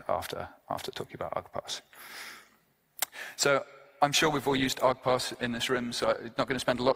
after, after talking about argparse. So I'm sure we've all used argparse in this room, so I'm not going to spend a lot